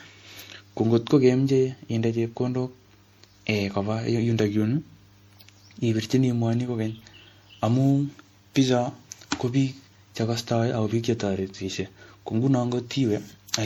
Ko ngotko kemeche inde chepkondok um koba yundokyun, ipirchini imwochini kokeny. Amu bicho, ko biik che kastoi ako biik che toretishei. Ko nguno ngotiwe